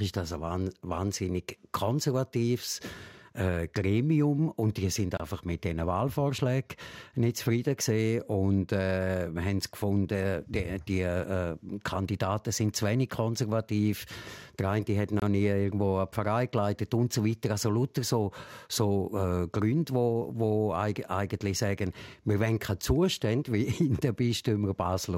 ist das ein wahnsinnig konservatives äh, Gremium und die sind einfach mit diesen Wahlvorschlägen nicht zufrieden gesehen und äh, haben gefunden, die, die äh, Kandidaten sind zu wenig konservativ, der eine die hat noch nie irgendwo einen Pfarrei geleitet und so weiter. Also lauter so, so äh, Gründe, wo, wo eigentlich sagen, wir wollen keine Zustände wie in der Bistümer Basel